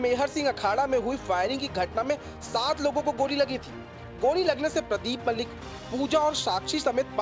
मेहर सिंह अखाड़ा में हुई फायरिंग की घटना में सात लोगों को गोली लगी थी गोली लगने से प्रदीप मलिक पूजा और साक्षी समेत